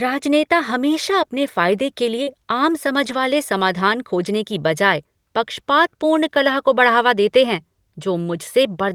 राजनेता हमेशा अपने फायदे के लिए आम समझ वाले समाधान खोजने की बजाय पक्षपातपूर्ण कलह को बढ़ावा देते हैं जो मुझसे